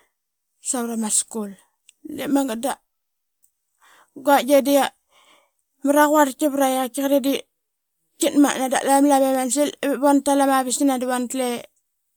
savrama skul de magat da guait de da ya ama raquarltki vraqi qaitkiqarl i de yatmatna da la ma laviam yan sil ip vana tal ama vistkina da vanatle